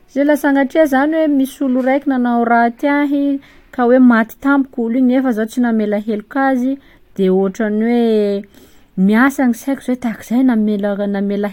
zay laha sagnatria zany misy olo raiky nanao raty ahy kanefa maty tampoky igny olo igny kanefa zaho tsy namela heloka azy, de hôtrany hoe miasa gny saiko zay hoe tahak'izay zaho namelary- namela